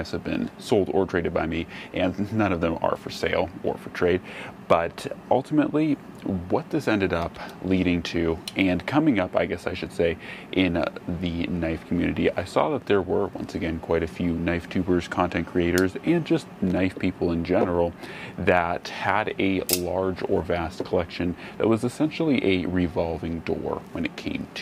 have been sold or traded by me and none of them are for sale or for trade, but ultimately what this ended up leading to and coming up, I guess I should say, in uh, the knife community. I saw that there were, once again, quite a few knife tubers, content creators, and just knife people in general that had a large or vast collection that was essentially a revolving door when it came